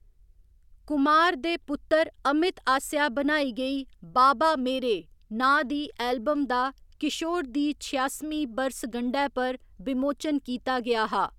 कुमार दे पुत्तर अमित आसेआ बनाई गेई बाबा मेरे नांऽ दी एल्बम दा किशोर दी छेआसमीं बरसगंढै पर विमोचन कीता गेआ हा।